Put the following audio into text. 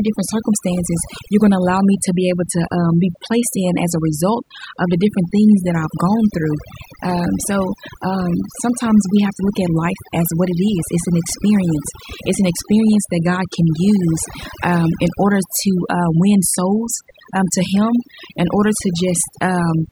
different circumstances you're going to allow me to be able to um, be placed in as a result of the different things that I've gone through. Um, so um, sometimes we have to look at life as what it is it's an experience, it's an experience that God can use um, in order to uh, win souls um, to Him, in order to just